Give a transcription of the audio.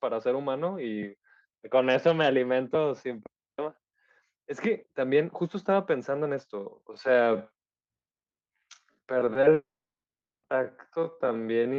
para ser humano y con eso me alimento sin Es que también justo estaba pensando en esto, o sea, perder el tacto también